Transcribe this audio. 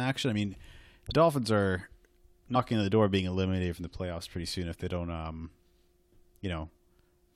action. I mean, Dolphins are knocking on the door, being eliminated from the playoffs pretty soon if they don't, um, you know,